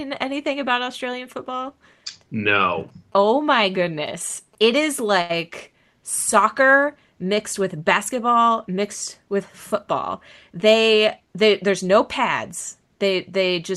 anything about Australian football? No. Oh my goodness. It is like soccer mixed with basketball mixed with football. They they there's no pads. They they just